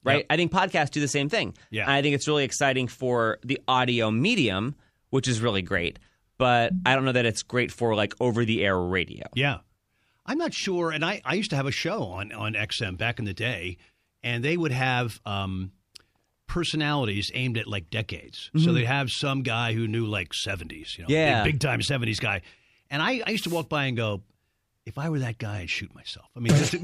right? Yep. I think podcasts do the same thing. Yeah. And I think it's really exciting for the audio medium, which is really great. But I don't know that it's great for like over the air radio. Yeah. I'm not sure. And I, I used to have a show on, on XM back in the day, and they would have um, personalities aimed at like decades. Mm-hmm. So they'd have some guy who knew like 70s, you know, yeah. big, big time 70s guy. And I, I used to walk by and go, if I were that guy, I'd shoot myself. I mean, just,